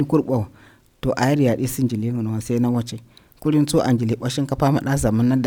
kur bwawa, to ayaru ya di sindi jilin yiniwa sai na wacci. Kulin tsu an jili bmwa shinkafa mada zaman nadda